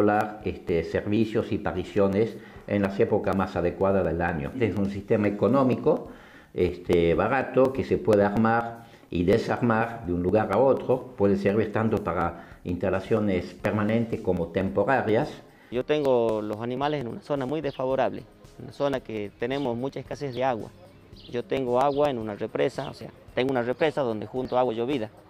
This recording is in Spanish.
controlar este, servicios y pariciones en las épocas más adecuadas del año. Es un sistema económico este, barato que se puede armar y desarmar de un lugar a otro, puede servir tanto para instalaciones permanentes como temporarias yo tengo los animales en una zona muy desfavorable, una zona que tenemos mucha escasez de agua. Yo tengo agua en una represa, o sea, tengo una represa donde junto agua llovida.